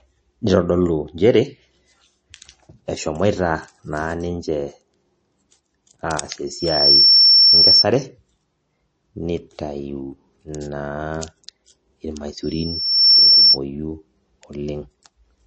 nitodolu nchere , eshomoita naa ninche aas esiai enkesare nitayu naa irmaisurin tenkumoyu oleng